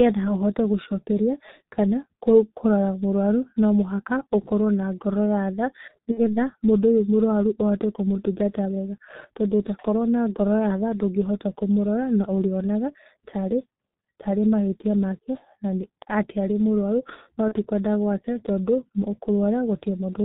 nĩgetha ũhote gũcokeria kana kũrora mũrwaru, nomũhaka ũkorwo na ngoro ya tha, nĩgetha mũndũ ũyũ mũrwaru ũhote kũmũtungata wega, tondũ ũtakorwo na ngoro ya tha ndũngĩhota kũmũrora na ũrĩonaga tarĩ tarĩ ahĩtia make na atĩ arĩ mũrwaru, noti kwenda agwake, tondũ kũrwara, gũtirĩ mũndũ